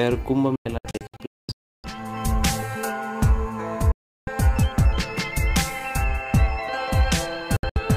Kumbh Mela takes place.